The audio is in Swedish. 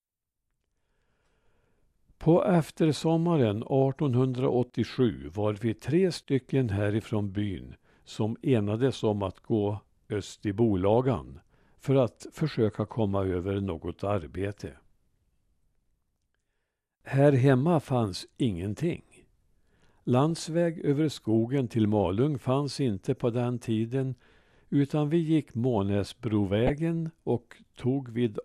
På eftersommaren 1887 var vi tre stycken härifrån byn som enades om att gå öst i bolagan för att försöka komma över något arbete. Här hemma fanns ingenting. Landsväg över skogen till Malung fanns inte på den tiden utan vi gick Månäsbrovägen och tog vid